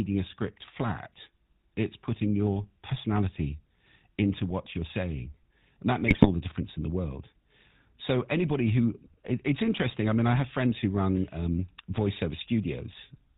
reading a script flat. It's putting your personality into what you're saying, and that makes all the difference in the world. So anybody who it, it's interesting. I mean, I have friends who run um, voiceover studios,